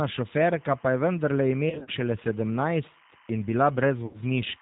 šoferka pa je vendarle imela šele sedemnajst in bila brez vozniške.